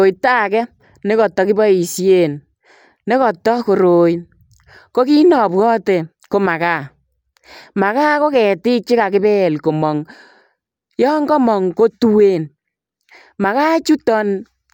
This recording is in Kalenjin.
Koroito age nekata kiboisien nekata koroi ko kinabwote ko magaa. Magaa ko ketiik che kagipel komong, yo komong ko tuen. Magaa chuton